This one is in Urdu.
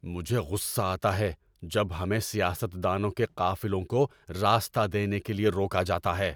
مجھے غصہ آتا ہے جب ہمیں سیاست دانوں کے قافلوں کو راستہ دینے کے لیے روکا جاتا ہے۔